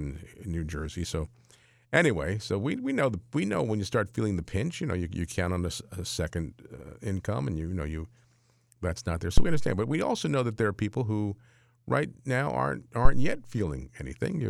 in, in, New Jersey. So anyway, so we, we know the, we know when you start feeling the pinch, you know, you, you count on a, a second uh, income, and you, you know you that's not there. So we understand, but we also know that there are people who right now aren't aren't yet feeling anything. You've